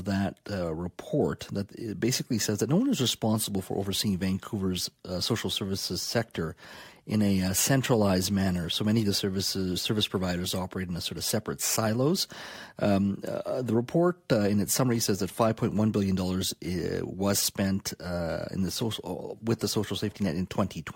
that uh, report that uh, basically says that no one is responsible for overseeing Vancouver's uh, social services sector in a uh, centralized manner. So many of the services service providers operate in a sort of separate silos. Um, uh, the report, in its summary, says that 5.1 billion dollars was spent in the social with the social safety net in 2020,